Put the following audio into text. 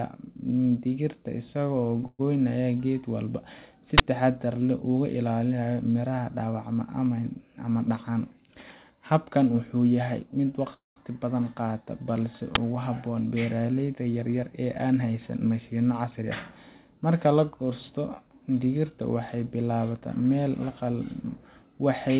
miraha digirta isagoo ka goynaya geed walba, si taxaddar leh oo uu uga ilaaliyo in miraha dhaawacmaan ama dhacaan. Habkani wuxuu yahay mid wakhti badan qaata, balse aad ugu habboon beeraleyda yar yar ee aan haysan mashiinno casri ah. Marka la soo gurto, digirta waxa